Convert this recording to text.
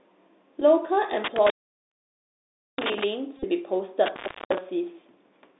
local unwilling to be posted overseas